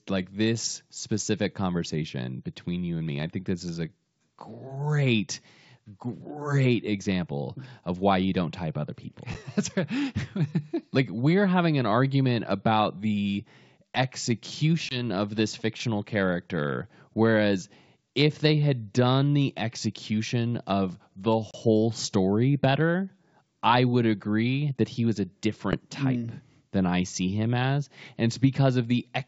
like this specific conversation between you and me, I think this is a great great example of why you don't type other people. That's right. like we're having an argument about the execution of this fictional character whereas if they had done the execution of the whole story better, I would agree that he was a different type. Mm than I see him as. And it's because of the